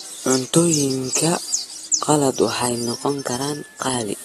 Cuntooyinka qalaad waxay noqon karaan qaali.